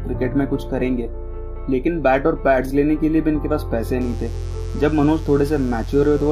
cricket में कुछ करेंगे लेकिन बैट और पैड्स लेने के लिए भी इनके पास पैसे नहीं थे जब मनोज थोड़े से मैच्योर हुए तो वो